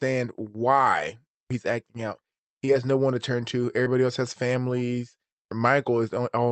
understand why he's acting out. He has no one to turn to. Everybody else has families. Michael is all,